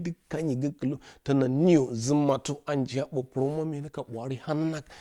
dɨ kangyi gokitlər to na niyə zi mattə a njiya ɓo puro humura mue no ka ɓwaare hananang